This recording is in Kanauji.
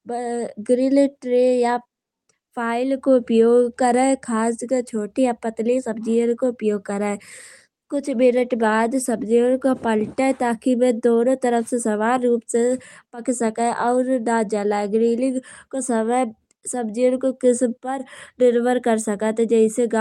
ग्रिल ट्रे या फाइल को उपयोग कराए। खासकर च्चोटी या पतली सब्जियन को उपयोग करे। कुछ मिनट बाद सब्जियन का पलटाए ताकि वे दोनों तरफ से समान रूप से पक सके। और ना जलाए। ग्रिलिंग को समय सब्जियन को कस पर निर्भर कर सकत। जैसे